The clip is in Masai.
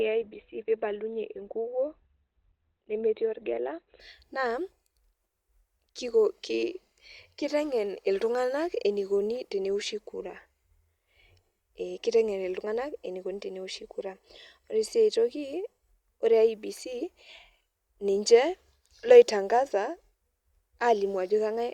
e IEBC pibalunye enkukuo nemetii orgela, naa, kiko kiteng'en iltung'anak enikoni tenewoshi kura. Kiteng'en iltung'anak enikoni tenewoshi kura. Ore si ai toki, ore IEBC, ninche loi tangaza, alimu ajo